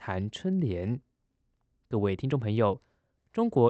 谈春联。各位听众朋友，中国